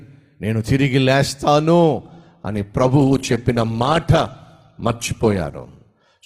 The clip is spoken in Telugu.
నేను తిరిగి లేస్తాను అని ప్రభువు చెప్పిన మాట మర్చిపోయారు